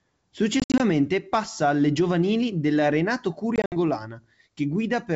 Successivamente passa alle giovanili della Renato Curi Angolana, che guida per